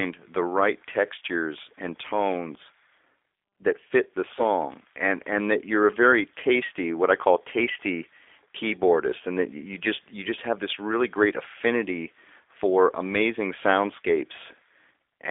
the right textures and tones that fit the song and and that you're a very tasty what I call tasty keyboardist and that you just you just have this really great affinity for amazing soundscapes